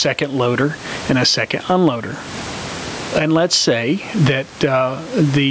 second loader and a second unloader. And let's say that uh, the